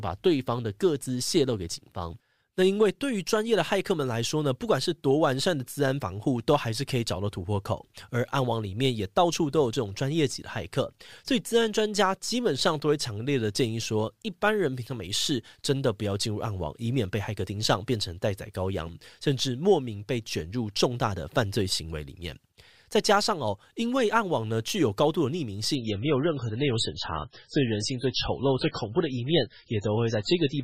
把对方的各资泄露给警方。那因为对于专业的骇客们来说呢，不管是多完善的治安防护，都还是可以找到突破口。而暗网里面也到处都有这种专业级的骇客，所以治安专家基本上都会强烈的建议说，一般人平常没事，真的不要进入暗网，以免被骇客盯上，变成待宰羔羊，甚至莫名被卷入重大的犯罪行为里面。再加上哦，因为暗网呢具有高度的匿名性，也没有任何的内容审查，所以人性最丑陋、最恐怖的一面也都会在这个地